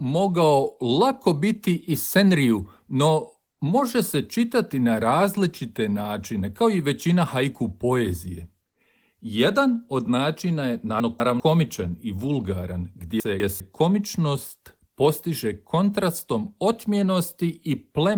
mogao lako biti i senriju, no može se čitati na različite načine, kao i većina hajku poezije. Jedan od načina je naravno komičan i vulgaran, gdje se komičnost postiže kontrastom otmjenosti i